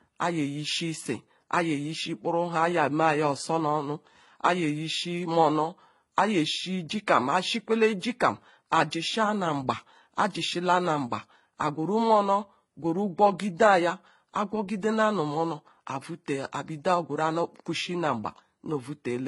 yisi ese ayiyisi munor ayeshie ji kem ashiekwele iji kam ajisa nu amgba ajisala nu amgbe agweru monor gwogidayan agwogide neya nu monor agwera nokwusi nu amgba novete